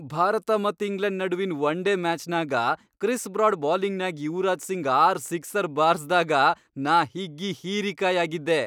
ಭಾರತ ಮತ್ ಇಂಗ್ಲೆಂಡ್ ನಡುವಿನ್ one day ಮ್ಯಾಚ್ನ್ಯಾಗ ಕ್ರಿಸ್ ಬ್ರಾಡ್ ಬೌಲಿಂಗ್ನ್ಯಾಗ್ ಯುವರಾಜ್ ಸಿಂಗ್ ಆರ್ ಸಿಕ್ಸರ್ ಬಾರಸ್ದಾಗ ನಾ ಹಿಗ್ಗಿ ಹೀರಿಕಾಯ್ ಆಗಿದ್ದೆ.